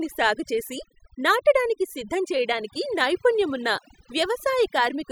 సాగు చేసి, నాటడానికి సిద్ధం చేయడానికి నైపుణ్యం ఉన్న వ్యవసాయ కార్మికులు